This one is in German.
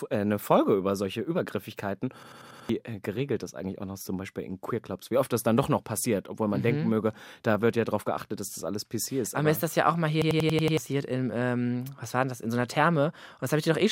äh, eine Folge über solche Übergriffigkeiten wie äh, geregelt das eigentlich auch noch zum Beispiel in Queerclubs, wie oft das dann doch noch passiert, obwohl man mhm. denken möge, da wird ja darauf geachtet, dass das alles PC ist. Aber, aber mir ist das ja auch mal hier passiert, in, ähm, was war denn das, in so einer Therme, und das habe ich dir doch eh